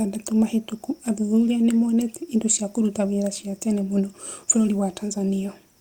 matandatũ mahĩtũku athuthuria nĩ monete indo cia kũruta wĩra cia tene mũno bũrũri wa Tanzania.